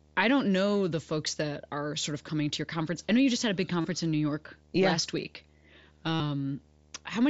i don't know the folks that are sort of coming to your conference i know you just had a big conference in new york yeah. last week um, how